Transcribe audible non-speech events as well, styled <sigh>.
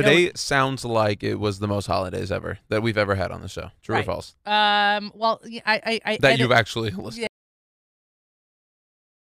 Today knowing. sounds like it was the most holidays ever that we've ever had on the show. True right. or false? Um, well, I, I, I that edit. you've actually <laughs> There